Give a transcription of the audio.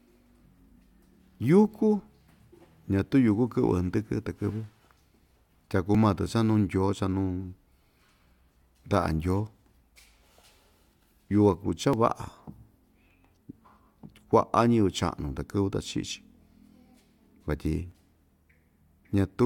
yuku ñatuu yuku kɨꞌvɨ hndɨkɨ takɨvɨ tyaku maa‑tɨ cha nuu ndyoo cha nuu ndaꞌa ndyoo yukuan kuu cha vaꞌa kuaꞌa ñiyɨvɨ chaꞌñu takɨ́vɨ́ ta ichiꞌi‑chi vatyi ñatuka